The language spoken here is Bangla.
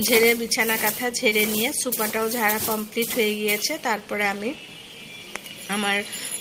ঝেড়ে বিছানা কাঁথা ঝেড়ে নিয়ে সুপাটাও ঝাড়া কমপ্লিট হয়ে গিয়েছে তারপরে আমি আমার